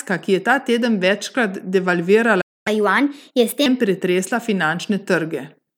ki je ta teden večkrat devalvirala juan, je s tem pretresla finančne trge.